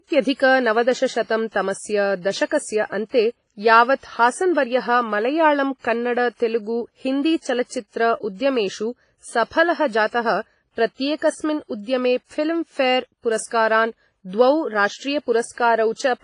अशीत्यधिक नवदशशतं तमस्य दशकस्य अन्ते, यावत् हासन् वर्यः मलयाळम् कन्नड तेलुगु हिन्दीचलच्चित्र उद्यमेषु सफलः जातः, प्रत्येकस्मिन् उद्यमे फिल्म् फेर् पुरस्कारान्, द्वौ राष्ट्रियपुरस्कारौ च